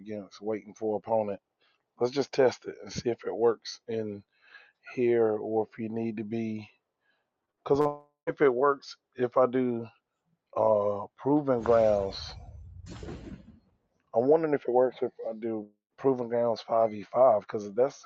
against. Waiting for opponent. Let's just test it and see if it works in here or if you need to be. Because I'm if it works if I do uh, Proven Grounds. I'm wondering if it works if I do Proven Grounds 5v5, because if that's the